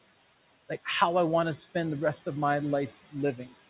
like how I want to spend the rest of my life living